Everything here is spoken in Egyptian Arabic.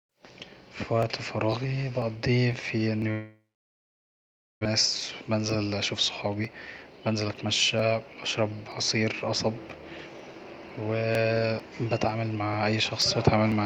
"في وقت فراغي بقضيه اني الناس بنزل اشوف صحابي بنزا اتمشى بشرب عصير قصب و بتعامل مع اي شخص بتعامل مع